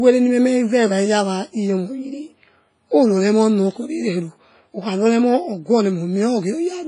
uvereniresbare rawa yomagere whoruricemo nor khororó ero cham riemo oghuioni emonie